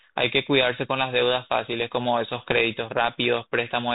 Hay que cuidarse con las deudas fáciles como esos créditos rápidos, préstamos